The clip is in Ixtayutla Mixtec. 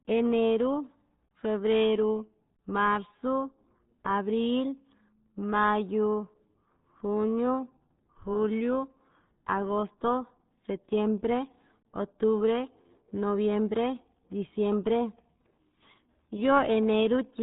eneru, febreru, marzu, abril, mayu, juñu, juliu, agosto, setiembre, otubre, noviembre, diciembre yoo eneru